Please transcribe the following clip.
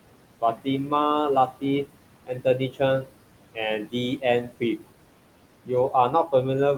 Fatimah Lateef Anthony Chen and D N Pritt you are not familiar